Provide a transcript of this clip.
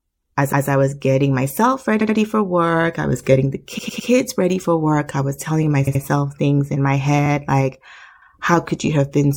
as I was getting myself ready for work, I was getting the kids ready for work, I was telling myself things in my head like, how could you have been